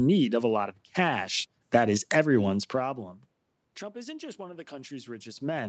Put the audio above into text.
need of a lot of cash. That is everyone's problem. Trump isn't just one of the country's richest men with